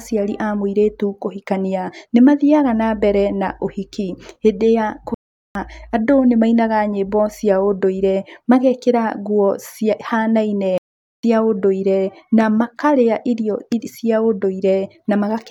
aciari a mũirĩtu kũhikania nĩ mathiaga nambere na ũhiki. Hĩndĩ ya andũ nĩ mainaga nyĩmbo cia ũndũire, magekĩra nguo cihanaine cia ũndũire na makarĩa irio cia ũndũire na